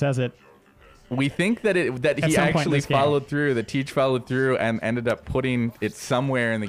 says it we think that it that At he actually followed through. The teach followed through and ended up putting it somewhere in the